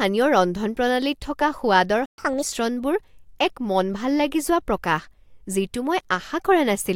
স্থানীয় ৰন্ধনপ্ৰণালীত থকা সোৱাদৰ সংমিশ্ৰণবোৰ এক মন ভাল লাগি যোৱা প্ৰকাশ যিটো মই আশা কৰা নাছিলোঁ।